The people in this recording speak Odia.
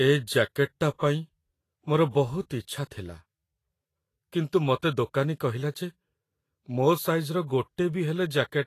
ଏ ଜ୍ୟାକେଟଟା ପାଇଁ ମୋର ବହୁତ ଇଚ୍ଛା ଥିଲା, କିନ୍ତୁ ମତେ ଦୋକାନୀ କହିଲା ଯେ ମୋ ସାଇଜ୍‌ର ଗୋଟେ ବି ହେଲେ ଜ୍ୟାକେଟ